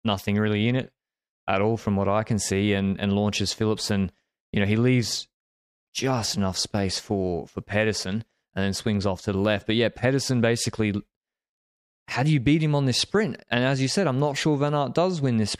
Nothing really in it at all from what I can see, and and launches Phillips, and You know, he leaves just enough space for for Pedersen and then swings off to the left. But yeah, Pedersen basically, how do you beat him on this sprint? And as you said, I'm not sure Van Aert does win this